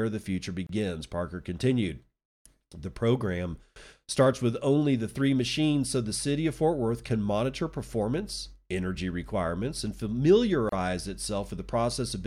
the future begins, Parker continued. The program starts with only the three machines so the city of Fort Worth can monitor performance, energy requirements, and familiarize itself with the process of